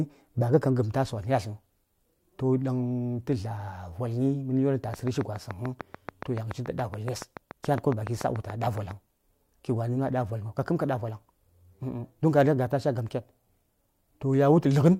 ba ka kəm kə gəm ta:s yatləŋ toh ɗaŋ tə dla vwalaŋyi mənyo ɗaŋ ta sərə shiŋ toh yaŋshi ghən ta ɗa: vwalaŋes kyan kuma ba kə isa a wultu a ɗa: vwalaŋ ki gwanə nu a ɗa: vwalaŋ ka kə:m ka ɗa: vwalaŋ don ka riga kə ga tashi a gamken. toh ca wultu ləghən